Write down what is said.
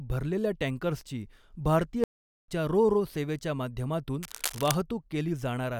भरलेल्या टॅँकर्सची भारतीय रेल्वेच्या रो रो सेवेच्या माध्यमातून वाहतूक केली जाणार